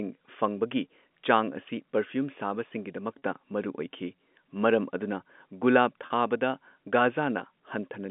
ꯐꯪꯕꯒꯤ ꯆꯥꯡ ꯑꯁꯤ ꯄꯔꯐ꯭ꯌꯨꯝ ꯁꯥꯕꯁꯤꯡꯒꯤꯗꯃꯛꯇ ꯃꯔꯨ ꯑꯣꯏꯈꯤ, ꯃꯔꯝ ꯑꯗꯨꯅ ꯒꯨꯂꯥꯞ ꯊꯥꯕꯗ ꯘꯖꯅ ꯍꯟꯊꯅ